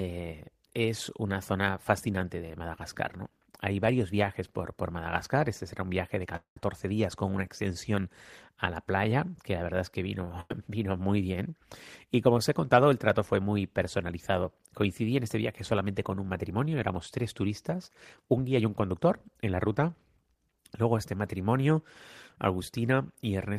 eh, es una zona fascinante de Madagascar. ¿no? hay varios viajes por, Madagascar. Este será un viaje de 14 días con una extensión a la playa, que la verdad es que vino, vino muy bien. Y como os he contado, el trato fue muy personalizado. Coincidí en este viaje solamente con un matrimonio, éramos tres turistas, un guía y un conductor en la ruta. Luego este matrimonio, Agustina y Ernesto